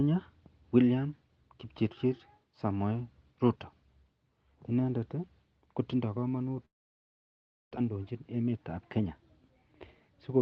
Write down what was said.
Kenya William kipchirchir samoe Ruto inendet kotinye kamanut nendojin nemet ab Kenya sikomi